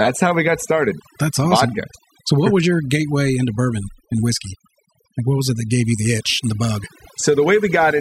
that's how we got started that's awesome vodka so, what was your gateway into bourbon and whiskey? Like, what was it that gave you the itch and the bug? So, the way we got